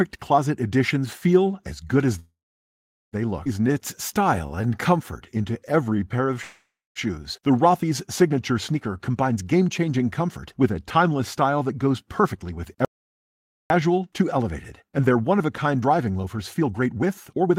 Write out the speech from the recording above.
closet additions feel as good as they look, Rothy's knits style and comfort into every pair of shoes. The Rothy's signature sneaker combines game changing comfort with a timeless style that goes perfectly with casual to elevated. And their one of a kind driving loafers feel great with or